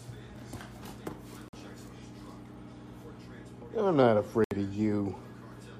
I'm not afraid of you.